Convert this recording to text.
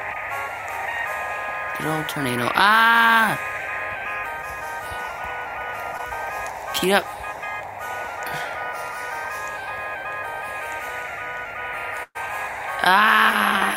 Good old tornado. Ah! Get up.